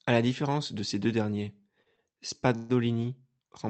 À la différence de ces deux derniers, Spadolini